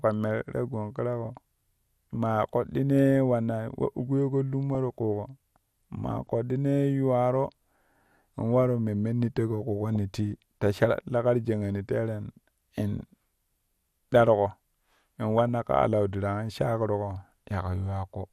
mer ta gum ƙiraƙo maa ƙoɗɗinee wanna wa ukkyoko lummo ti ƙuuƙo raa koɗɗinee yuwaro in waru memmen ti nittoƙo ƙuuƙo nittee ta shar lakat jakaani teere in daruƙo in wann ka alau dwong in shaguroƙo ya ƙo yuwa ƙu